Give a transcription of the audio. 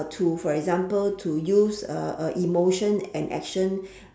to for example to use uh uh emotion and action